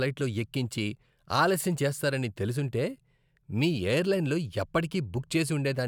ఫ్లైట్లో ఎక్కించి ఆలస్యం చేస్తారని తెలిసుంటే మీ ఎయిర్లైన్లో ఎప్పటికీ బుక్ చేసి ఉండేదాన్ని